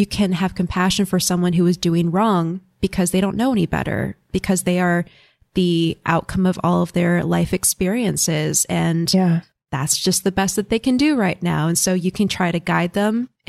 can have compassion for someone who is doing wrong because they don't know any better, because they are the outcome of all of their life experiences. And yeah. that's just the best that they can do right now. And so you can try to guide them